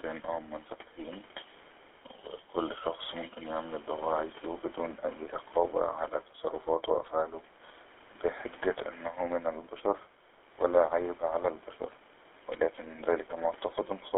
ان هم منفتحين وكل شخص ممكن يعمل اللي هو عايزة بدون اي رقابه علي تصرفاته وأفعالو بحجت ان هو من البشر ولا عيب عن البشر ولكن زلك معتقدن